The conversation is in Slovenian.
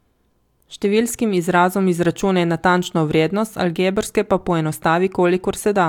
Številskim izrazom izračunaj natančno vrednost, algebrske pa poenostavi, kolikor se da.